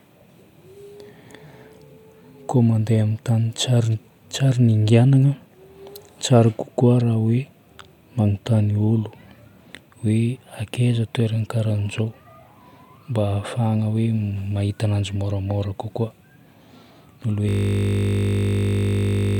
Koa mandeha amin'ny tany tsy ary- tsy ary nindianana, tsara kokoa raha hoe magnontany olo hoe akeza toerana karaha an'izao mba hahafahagna hoe mahita ananjy moramora kokoa noho ny hoe